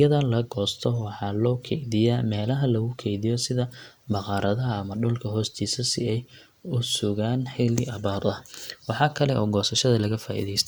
la goosto waxaa loo kaydiyaa meelaha lagu keydiyo sida bakhaarada ama dhulka hoostiisa si ay u sugaan xilli abaar ah. Waxa kale oo goosashada laga faa’iidaystaa